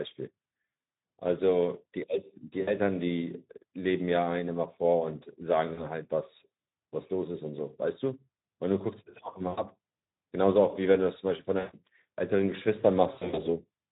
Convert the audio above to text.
Beispiel. Also die, El die Eltern, die leben ja einen immer vor und sagen dann halt, was, was los ist und so, weißt du? Und du guckst es auch immer ab. Genauso auch, wie wenn du das zum Beispiel von deinen älteren Geschwistern machst oder so.